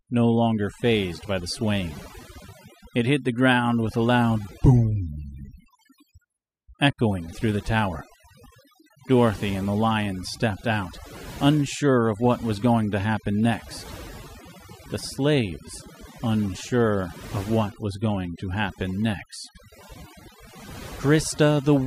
no longer phased by the swaying. It hit the ground with a loud boom, echoing through the tower. Dorothy and the lion stepped out, unsure of what was going to happen next. The slaves, unsure of what was going to happen next. Krysta the